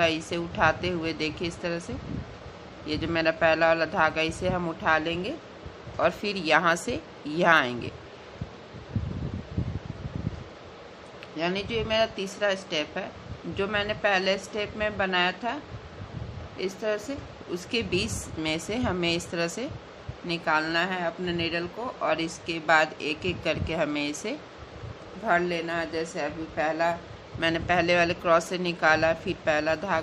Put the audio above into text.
इसे उठाते हुए देखिए इस तरह से ये जो मेरा पहला वाला धागा इसे हम उठा लेंगे और फिर यहाँ से यहाँ आएंगे यानी जो ये मेरा तीसरा स्टेप है जो मैंने पहले स्टेप में बनाया था इस तरह से उसके बीच में से हमें इस तरह से निकालना है अपने नीडल को और इसके बाद एक एक करके हमें इसे भर लेना है जैसे अभी पहला मैंने पहले वाले क्रॉस से निकाला फिर पहला धागा